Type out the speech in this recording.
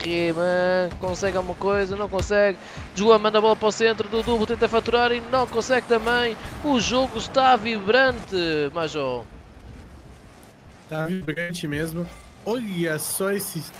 rima, consegue alguma coisa, não consegue. João manda a bola para o centro, Dudu tenta faturar e não consegue também. O jogo está vibrante, Major. Está vibrante mesmo. Olha só esse